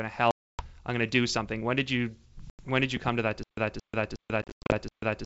help i'm gonna do something when did you when did you come to that